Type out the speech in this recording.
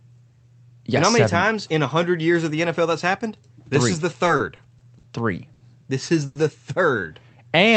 Yes, you know how many seven. times in 100 years of the NFL that's happened? This Three. is the third. Three. This is the third.